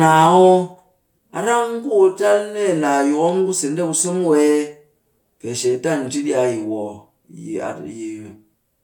nawoo, a rang kuku tal mee laa yoko ku sende ku so muw ee? Pee shaitan nji ɗi a yi woo yi ad-yi